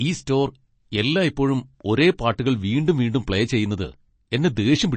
ഈ സ്റ്റോർ എല്ലായ്പ്പോഴും ഒരേ പാട്ടുകൾ വീണ്ടും വീണ്ടും പ്ലേ ചെയ്യുന്നത് എന്നെ ദേഷ്യം